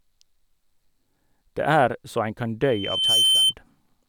Det er så ein kan døy av keisemd.